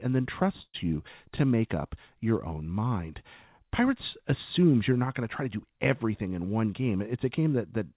and then trusts you to make up your own mind. Pirates assumes you're not going to try to do everything in one game. It's a game that that